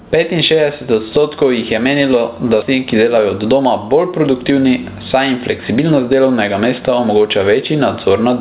Petinšestdeset odstotkov jih je menilo, da delavci, ki delajo od doma, bolj produktivni, saj jim fleksibilnost delovnega mesta omogoča večji nadzor nad